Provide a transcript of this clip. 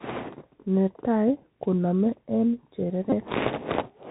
Netai konome en chereret.